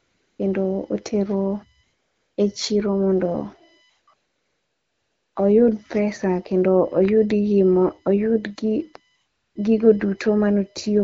Kendo otero e chiro mondo oyud gima oyud gigo duto manotiyogodo